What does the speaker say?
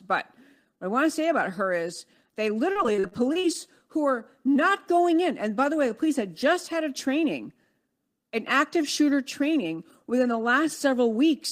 But what I want to say about her is they literally, the police who are not going in, and by the way, the police had just had a training, an active shooter training within the last several weeks